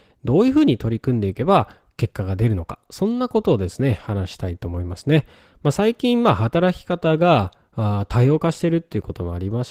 どういうふうに取り組んでいけば結果が出るのかそんなことをですね話したいと思いますね、まあ、最近まあ働き方が多様化してるっていうこともありま